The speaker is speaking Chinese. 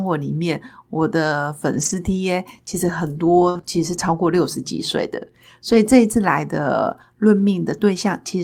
活里面我的粉丝 T A 其实很多其实是超过六十几岁的。所以这一次来的论命的对象其